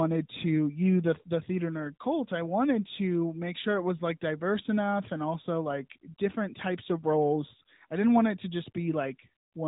wanted to you the the theater nerd cult. I wanted to make sure it was like diverse enough and also like different types of roles. I didn't want it to just be like one